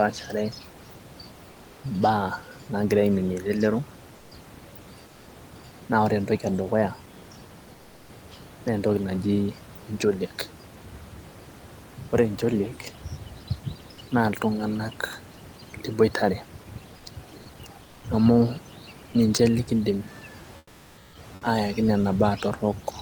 tenipaashare imbaa nagira aiminie elelero naa ore entoki edukuya naa entoki naji encholiek. ore encholiek, naa iltunganak liboitare amu ninche likidim aayaki Nena naa torok